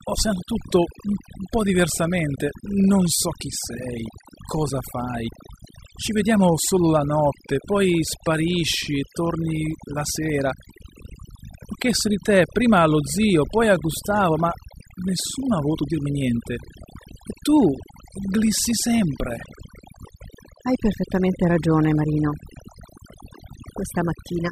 ho sognato tutto un, un po' diversamente, non so chi sei, cosa fai. Ci vediamo solo la notte, poi sparisci, e torni la sera. Ho chiesto di te prima allo zio, poi a Gustavo, ma nessuno ha voluto dirmi niente. E tu glissi sempre. Hai perfettamente ragione, Marino. Questa mattina